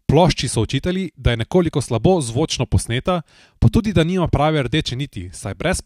Plošči so očitali, da je nekoliko slabo zvočno posneta, pa tudi da nima prave rdeče niti, saj brez